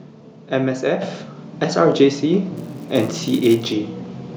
M S F S R J C and C A G